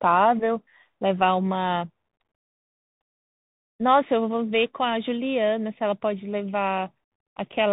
confortável. Levar uma Nossa, eu vou ver com a Juliana se ela pode levar aquela